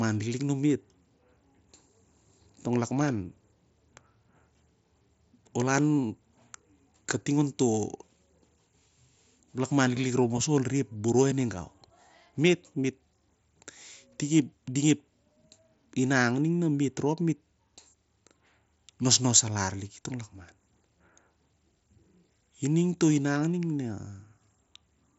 liklik anu met tong lakman ol lan kaitng on to lakman liklik ol re ep boroi a nigau.